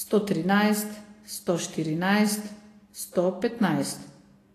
Sto trinajst, sto štirinajst, sto petnajst.